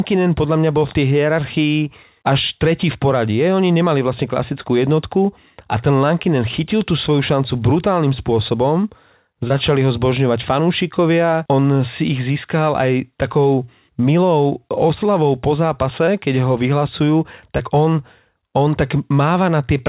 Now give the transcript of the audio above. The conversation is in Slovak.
Lankinen podľa mňa bol v tej hierarchii až tretí v poradí. Oni nemali vlastne klasickú jednotku a ten Lankinen chytil tú svoju šancu brutálnym spôsobom, začali ho zbožňovať fanúšikovia, on si ich získal aj takou milou oslavou po zápase, keď ho vyhlasujú, tak on, on tak máva na tie